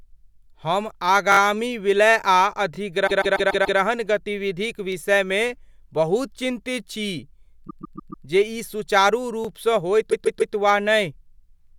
हम आगामी विलय आ अधिग्रहण गतिविधिक विषयमे बहुत चिन्तित छी जे ई सुचारू रूपसँ होयत वा नहि।